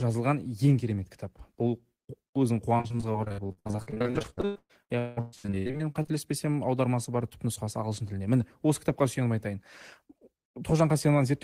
жазылған ең керемет кітап бұл Өзің қуанышымызға орай бұл қазақ тілінде де шықты иә орыс тілінде де мен қателеспесем аудармасы бар түпнұсқасы ағылшын тілінде міне осы кітапқа сүйеніп айтайын тоғжан қасенованың